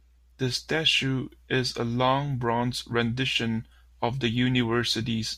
The statue is a long, bronze rendition of the University's